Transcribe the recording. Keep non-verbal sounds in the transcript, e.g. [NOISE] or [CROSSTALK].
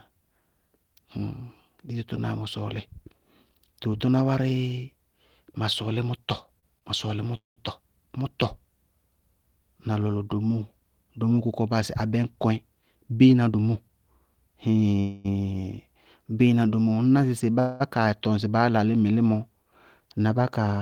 [HESITATION] dito tʋnáá mʋ sɔɔlíɩ, tɔɔ tʋná wárɩ, ma sɔɔlí mʋtɔ, ma sɔɔlí mʋtɔ, mʋtɔ na lɔlɔ domóo, domóo kʋ kɔɔ baa yáa sɩ abɛñkɔɛ, béená domóo hɩɩɩŋ béená domóo, ŋñná sɩsɩ bá kaa tɔŋsɩ baá lalí mɩlímɔ na bá kaa